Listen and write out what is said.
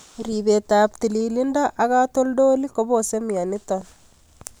Ripetab tililindo ak katoltolik kobose mioniton.